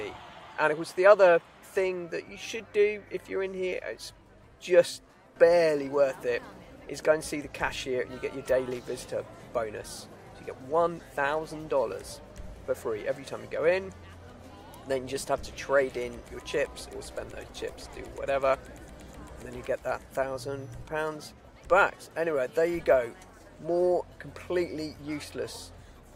And of course, the other thing that you should do if you're in here, it's just barely worth it is go and see the cashier and you get your daily visitor bonus. So you get $1,000 for free every time you go in. Then you just have to trade in your chips or spend those chips, do whatever. And then you get that thousand pounds back. Anyway, there you go. More completely useless